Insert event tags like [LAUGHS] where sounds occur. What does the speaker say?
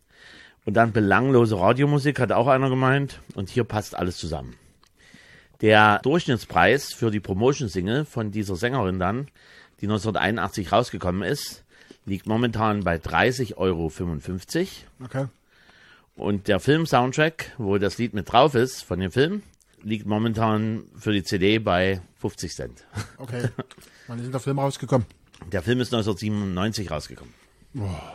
Und dann belanglose Radiomusik hat auch einer gemeint. Und hier passt alles zusammen. Der Durchschnittspreis für die Promotion-Single von dieser Sängerin dann, die 1981 rausgekommen ist, liegt momentan bei 30,55 Euro. Okay. Und der Film-Soundtrack, wo das Lied mit drauf ist von dem Film, liegt momentan für die CD bei 50 Cent. [LAUGHS] Okay. Wann ist der Film rausgekommen? Der Film ist 1997 rausgekommen. Boah.